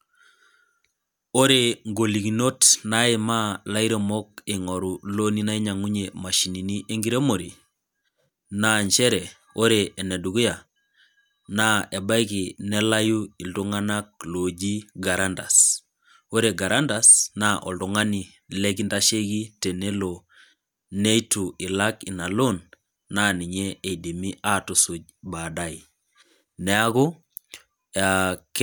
Ore ingolikinot naima lairemok eingoru looni nainyangunyie imashini enkiremore ,na nchere ore ene dukuya ebaiki nalau iltunganak looji garantus ,ore garantus naa oltungani lekintasheiki tenelo neitu ila ina loon naa ninye eidimi aatushuj baadae. naaku